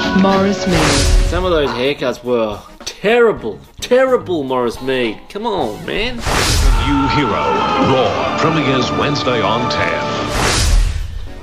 Maurice Meade. Some of those haircuts were terrible. Terrible Maurice Meade. Come on, man. New Hero, Roar, premieres Wednesday on Ten.